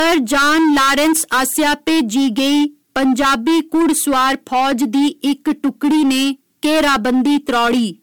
जान लारेंस आसेआ भेजी गेई पंजाबी घुड़सोआर फौज दी इक टुकड़ी ने घेराबंदी त्रौड़ी।